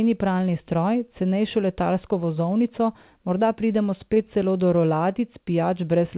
pralni stroj, cenejšo letalsko vozovnico, morda pridemo spet celo do roladic pijač brez